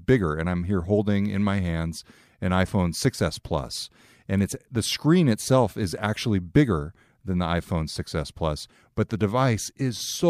bigger, and I'm here holding in my hands an iPhone 6s Plus, and it's the screen itself is actually bigger than the iPhone 6s Plus, but the device is so